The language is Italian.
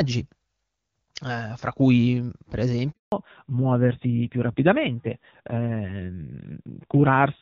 eh, fra cui per esempio muoversi più rapidamente, eh, curarsi